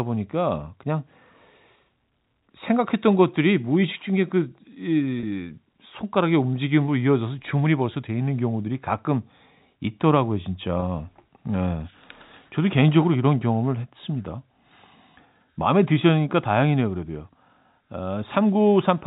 보니까 그냥 생각했던 것들이 무의식 중에 그 이, 손가락의 움직임으로 이어져서 주문이 벌써 돼 있는 경우들이 가끔 있더라고요, 진짜. 네. 저도 개인적으로 이런 경험을 했습니다. 마음에 드셨으니까 다행이네요, 그래도요. 어, 아, 3938님,